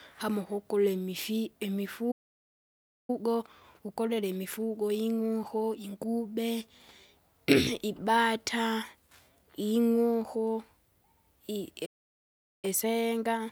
Kama ukukula imifi- imifugo, ukolele imifugo ing'uku, ingube, ibata, ing'uku. I- isenga,